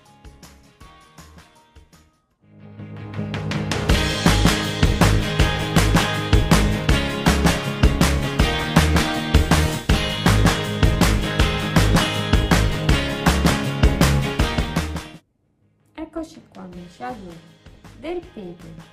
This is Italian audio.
amici, allora, del pepe,